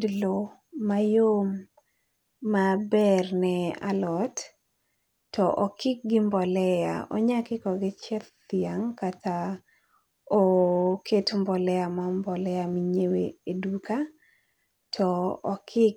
loo ma yom ma ber ne alot to okik gi mbolea onya kiko gi chieth dhiang kata oket mbolea ma mbolea ma inywe e duka to okiki.